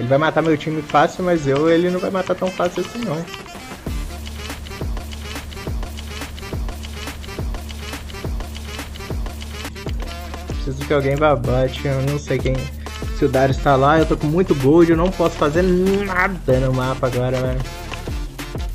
vai matar meu time fácil, mas eu ele não vai matar tão fácil assim não. que alguém vai abate, eu não sei quem. Se o Darius tá lá, eu tô com muito gold, eu não posso fazer nada no mapa agora, velho.